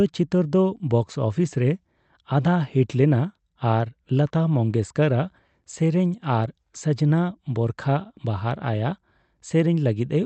ᱪᱤᱛᱟᱹᱨ ᱫᱚ box office ᱨᱮ ᱟᱫᱷᱟᱼᱦᱤᱴ ᱞᱮᱱᱟ ᱟᱨ ᱞᱚᱛᱟ ᱢᱚᱝᱜᱮᱥᱠᱚᱨᱟᱜ ᱥᱮᱨᱮᱧ ᱟᱨ ᱥᱟᱡᱱᱟ ᱵᱚᱨᱠᱷᱟ ᱵᱟᱦᱟᱨ ᱟᱭ ᱥᱮᱨᱮᱧ ᱞᱟᱹᱜᱤᱫᱼᱮ